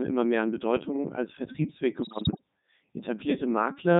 immer mehr an Bedeutung als Vertriebsweg gewonnen. Etablierte Makler